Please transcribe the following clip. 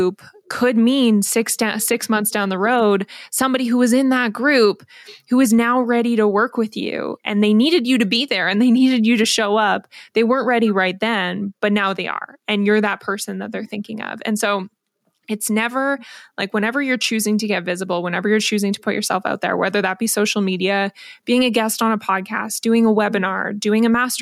could mean six da- six months down the road, somebody who was in that group who is now ready to work with you, and they needed you to be there, and they needed you to show up. They weren't ready right then, but now they are, and you're that person that they're thinking of. And so, it's never like whenever you're choosing to get visible, whenever you're choosing to put yourself out there, whether that be social media, being a guest on a podcast, doing a webinar, doing a